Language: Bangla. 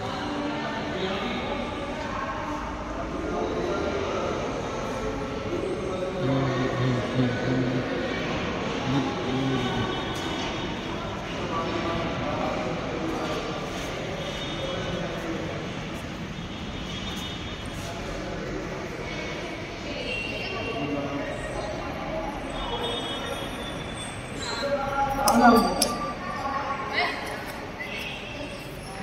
Cláudio.